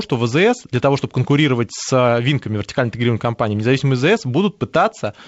что ВЗС для того, чтобы конкурировать с винками, вертикально интегрированными компаниями, независимые ЗС будут пытаться,